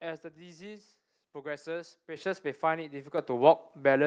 as the disease progresses patients may find it difficult to walk balance